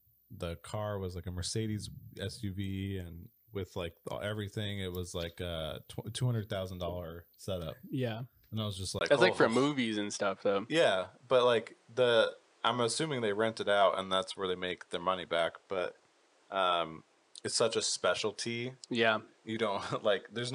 the car was like a Mercedes SUV and with like everything, it was like a two hundred thousand dollar setup. Yeah. And I was just like, that's oh. like for oh. movies and stuff, though. Yeah, but like the I'm assuming they rent it out and that's where they make their money back. But um, it's such a specialty. Yeah, you don't like. There's